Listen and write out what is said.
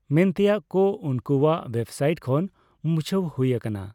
ᱢᱮᱱᱛᱮᱱᱟᱜ ᱠᱚ ᱩᱱᱠᱩᱣᱟᱜ ᱳᱣᱮᱵᱥᱟᱭᱤᱴ ᱠᱷᱚᱱ ᱢᱩᱪᱷᱟᱹᱣ ᱦᱳᱭ ᱟᱠᱟᱱᱟ ᱾